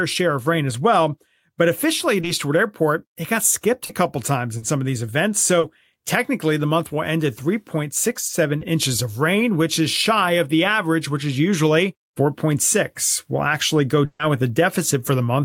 share of rain as well, but officially at Easterwood Airport, it got skipped a couple times in some of these events, so technically the month will end at 3.67 inches of rain, which is shy of the average, which is usually 4.6. We'll actually go down with a deficit for the month